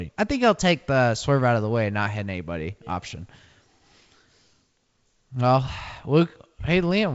I think I'll take the swerve out of the way, and not hit anybody option. Well, Luke, hey Liam,